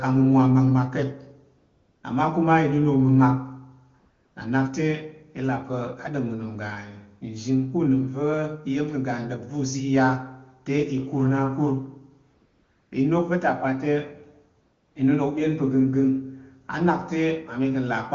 amumwa makmak ka̱t amma kuma inunok məmak. Nna nak te l’a pa̱ a’ ɗom unan nzhing ku nam va̱ iya̱n ga ɗep va̱ uzi ya te, kur na kur. Ɪnok va̱ ta pa̱ te, inunok ɓyen pa̱ ganggang, a nak te mmami ka̱ la kpa’